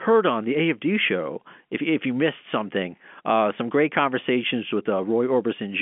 heard on the AFD show, if if you missed something, uh, some great conversations with uh, Roy Orbison